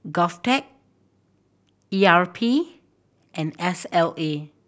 GovTech E R P and S L A